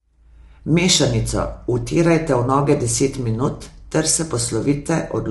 Mešanico vtirajte v noge deset minut ter se poslovite od